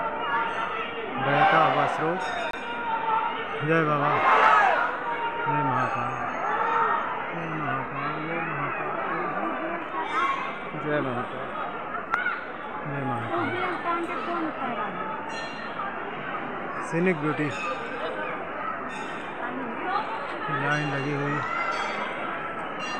बहता हुआ स्रोत जय बाबा जय महाकाल जय महाकाल जय महाकाल जय महाकाल जय महाकाल सीनिक ब्यूटी लाइन लगी हुई है